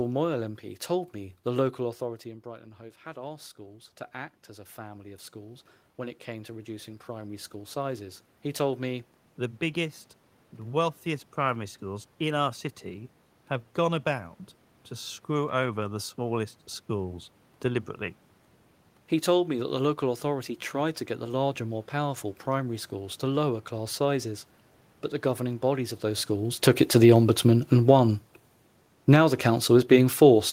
Moyle MP told me the local authority in Brighton Hove had asked schools to act as a family of schools when it came to reducing primary school sizes. He told me The biggest, wealthiest primary schools in our city have gone about to screw over the smallest schools deliberately. He told me that the local authority tried to get the larger, more powerful primary schools to lower class sizes, but the governing bodies of those schools took it to the Ombudsman and won. Now the council is being forced to make